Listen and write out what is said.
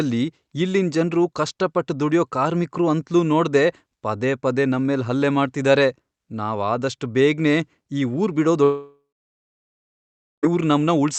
ಇಲ್ಲಿನ್ ಜನ್ರು ಕಷ್ಟಪಟ್ಟ್ ದುಡ್ಯೋ ಕಾರ್ಮಿಕ್ರು ಅಂತ್ಲೂ ನೋಡ್ದೇ ಪದೇ ಪದೇ ನಮ್ಮೇಲ್ ಹಲ್ಲೆ ಮಾಡ್ತಿದಾರೆ, ನಾವ್ ಆದಷ್ಟ್ ಬೇಗ್ನೆ ಈ ಊರ್ ಬಿಡೋದ್ ಇವ್ರ್ ನಮ್ನ